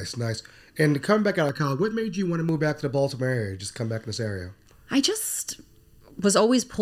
Nice, nice. And coming back out of college, what made you want to move back to the Baltimore area? Just come back in this area. I just was always pulled